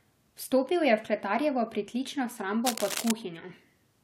Vstopil je v kletarjevo pritlično shrambo pod kuhinjo.